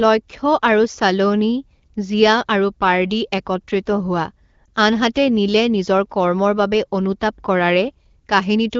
লক্ষ্য আৰু ছালোনী, জিয়া আৰু পাৰ্ডী একত্ৰিত হোৱা আনহাতে নীলে নিজৰ কৰ্মৰ বাবে অনুতাপ কৰাৰে কাহিনীটোৰ